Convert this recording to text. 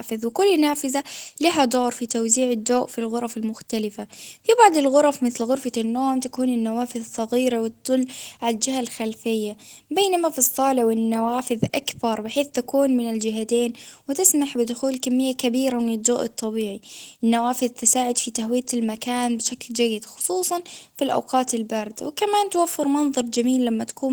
نوافذ ،وكل نافذة لها دور في توزيع الضوء في الغرف المختلفة، في بعض الغرف مثل غرفة النوم تكون النوافذ صغيرة، وتطل على الجهة الخلفية، بينما في الصالة والنوافذ أكبر، بحيث تكون من الجهتين، وتسمح بدخول كمية كبيرة من الضوء الطبيعي، النوافذ تساعد في تهوية المكان بشكل جيد، خصوصا في أوقات البرد، وكمان توفر منظر جميل لما تكون